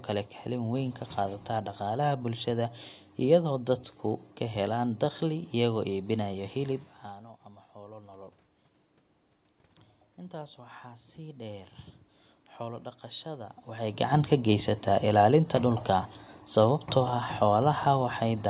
kale kaalin weyn ka qaadataa dhaqaalaha bulshada, iyadoo dadku ka helaan dakhli iyagoo iibinaya hilib, caano, ama xoolo nool. Intaas waxaa sii dheer, xoolo dhaqashada waxay gacan ka geysataa ilaalinta dhulka, sababtoo ah xoolaha waxay